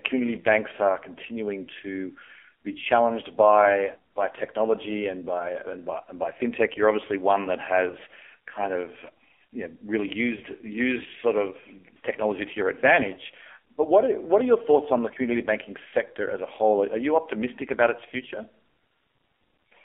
community banks are continuing to be challenged by by technology and by and by and by fintech. You're obviously one that has kind of you know, really used used sort of technology to your advantage. But what are, what are your thoughts on the community banking sector as a whole? Are you optimistic about its future?